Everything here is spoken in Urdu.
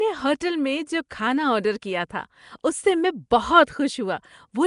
نے ہوٹل میں جو کھانا آرڈر کیا تھا اس سے میں بہت خوش ہوا۔ وہ